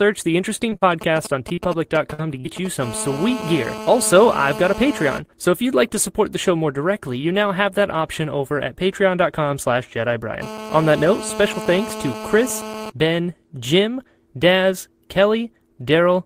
search The Interesting Podcast on teepublic.com to get you some sweet gear. Also, I've got a Patreon, so if you'd like to support the show more directly, you now have that option over at patreon.com slash jedibrian. On that note, special thanks to Chris, Ben, Jim, Daz, Kelly, Daryl,